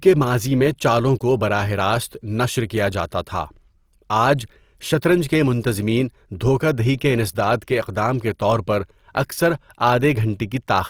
کہ ماضی میں چالوں کو براہ راست نشر کیا جاتا تھا، آج، شطرنج کے منتظمین دھوکہ دہی کے انسداد کے اقدام کے طور پر اکثر آدھے گھنٹے کی تاخیر